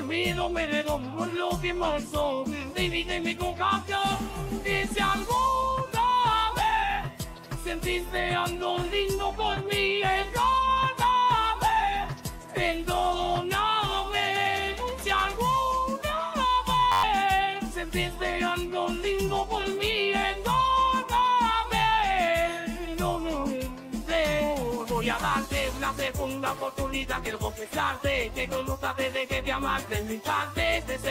mí no me dedo por lo que más son Divídeme con cambio Dice algo y sean los dignos por mí. segunda oportunidad quiero confesarte que tú no sabes de qué te amarte en mi parte. De